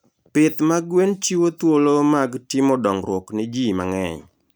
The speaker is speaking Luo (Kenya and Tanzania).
Pith mag gwen chiwo thuolo mag timo dongruok ne ji mang'eny.